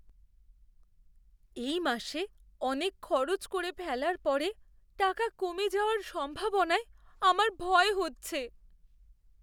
এই মাসে অনেক খরচ করে ফেলার পরে টাকা কমে যাওয়ার সম্ভাবনায় আমার ভয় হচ্ছে।